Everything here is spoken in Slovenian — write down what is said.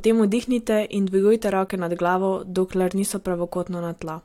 Potem vdihnite in dvigujte roke nad glavo, dokler niso pravokotno na tla.